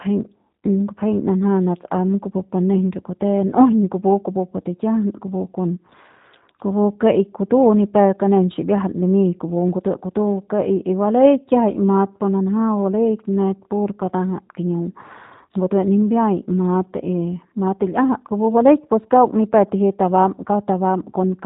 kupjeiñ kupjeiñ nanja natsam kupu pu nejei re kute njuiñ kupu pu tikiajan kupu kon kupu ke'ei kutu ni pep kanen ximbiajats limiñ kupu ngutue kutu ke'ei y baleik kiajai mat pu nanja baleik net pur katajat kiñu ngutue nimbiaiñ mat y mat til'iajat kupu baleik pus kauk ni pep tiji tabam kaung tabam kon